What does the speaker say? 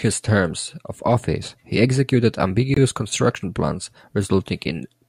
his terms of office he executed ambitious construction plans resulting in